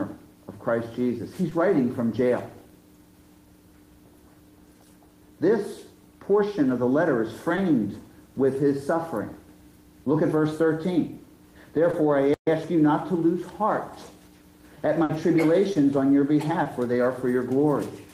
of Christ Jesus. He's writing from jail. This portion of the letter is framed with his suffering. Look at verse 13. Therefore, I ask you not to lose heart at my tribulations on your behalf, for they are for your glory.